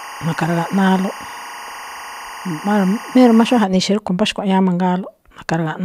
na̱ka̱ragaꞌnáálóꞌ mbá-méro̱ má xóo jaꞌnii ixe̱ rúꞌkho̱, mbá xkuaꞌñáá mangáánlóꞌ, na̱ka̱ragaꞌnáálóꞌ,